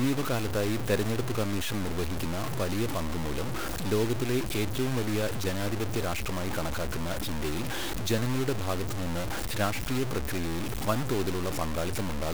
സമീപകാലത്തായി തെരഞ്ഞെടുപ്പു കമ്മീഷൻ നിർവഹിക്കുന്ന വലിയ പങ്ക് മൂലം ലോകത്തിലെ ഏറ്റവും വലിയ ജനാധിപത്യ രാഷ്ട്രമായി കണക്കാക്കുന്ന ഇന്ത്യയിൽ ജനങ്ങളുടെ ഭാഗത്തുനിന്ന് രാഷ്ട്രീയ പ്രക്രിയയിൽ വൻതോതിലുള്ള പങ്കാളിത്തം